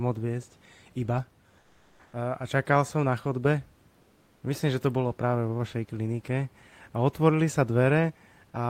odviesť iba a čakal som na chodbe. Myslím, že to bolo práve vo vašej klinike a otvorili sa dvere a